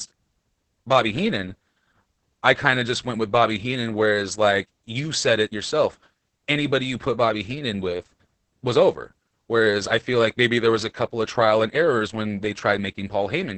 Bobby Heenan, I kind of just went with Bobby Heenan, whereas like you said it yourself, anybody you put Bobby Heenan with was over. Whereas I feel like maybe there was a couple of trial and errors when they tried making Paul Heyman